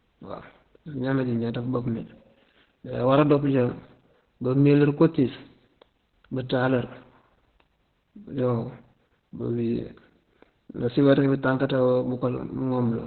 waw. Ñaan najín ñaţ pëba pëme. Awará do pëjá bëmeyëlër kootíis bëţáalër bëbi nasiyën baţí bitankaţa búkal mëŋom mëloŋ